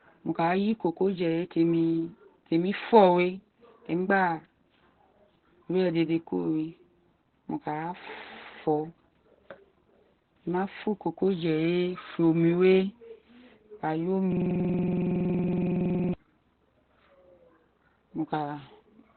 lko ko die we temi temi fo we temi gbe re dede kuro we mo ka fo mo ma fo iko ko diẽ we fo omi we wo kã yo omi mo ka